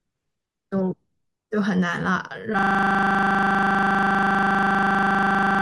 就很难了。然